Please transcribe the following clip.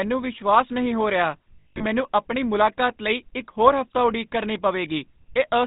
ਮੈਨੂੰ ਵਿਸ਼ਵਾਸ ਨਹੀਂ ਹੋ ਰਿਹਾ ਕਿ ਮੈਨੂੰ ਆਪਣੀ ਮੁਲਾਕਾਤ ਲਈ ਇੱਕ ਹੋਰ ਹਫ਼ਤਾ ਉਡੀਕ ਕਰਨੀ ਪਵੇਗੀ। ਇਹ